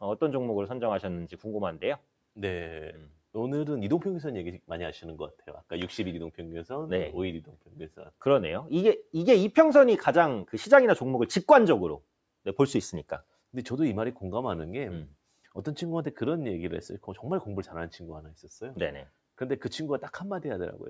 어떤 종목을 선정하셨는지 궁금한데요. 네. 음. 오늘은 이동평균선 얘기 많이 하시는 것 같아요. 아까 60일 이동평균선, 네. 5일 이동평균선. 그러네요. 이게 이게 이평선이 가장 그 시장이나 종목을 직관적으로 네, 볼수 있으니까. 근데 저도 이 말이 공감하는 게 음. 어떤 친구한테 그런 얘기를 했어요. 정말 공부를 잘하는 친구 하나 있었어요. 네네. 근데 그 친구가 딱 한마디 하더라고요.